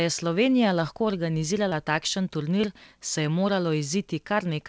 je Slovenija lahko organizirala takšen turnir, se je moralo iziti kar nekaj